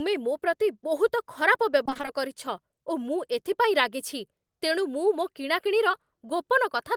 ମୋ ପ୍ରତି ବହୁତ ଖରାପ ବ୍ୟବହାର କରିଛ ଓ ମୁଁ ଏଥିପାଇଁ ରାଗିଛି, ତେଣୁ ମୁଁ ମୋ କିଣାକିଣିର ଗୋପନ କଥା